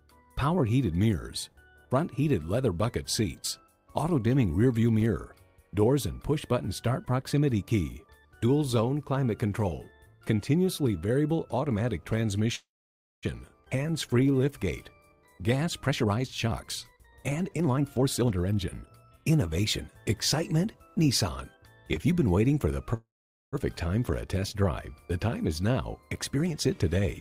power heated mirrors, front heated leather bucket seats, auto-dimming rearview mirror, doors and push-button start proximity key, dual-zone climate control, continuously variable automatic transmission, hands-free liftgate, gas pressurized shocks, and inline four-cylinder engine. Innovation, excitement, Nissan. If you've been waiting for the perfect time for a test drive, the time is now. Experience it today.